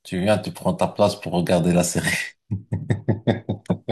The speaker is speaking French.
Tu viens, tu prends ta place pour regarder la série.